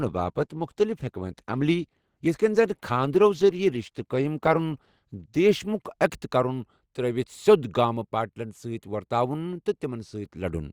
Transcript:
باپت مختلِف حیكمت عملی ،یِتھہٕ كَنۍ زن كھاندرو ذرِیعہ رِشتہٕ قٲیِم كرٕنہِ ، دیش مُكھ اكِت كُن تر٘ٲوِتھ سیود گامہٕ پاٹِلن سۭتۍ ورتاوٗن تہٕ تِمن سۭتۍ لڈُن ۔